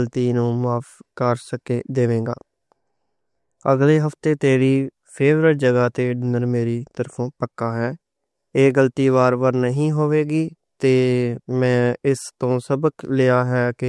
غلطی نوں معاف کرے گا۔ اگلے ہفتے تیری فیورٹ جگہ تے ڈنر میری طرفوں پکا ہے۔ ایہ گلتی وار وار نہیں ہووے گی، میں اس توں سبق لیا ہے۔